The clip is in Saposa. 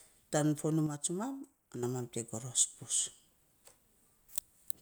Tan fo numaa tsumam, ana mam te goros bus.